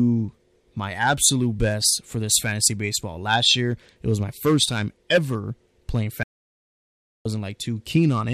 do my absolute best for this fantasy baseball. Last year, it was my first time ever playing fantasy wasn't like too keen on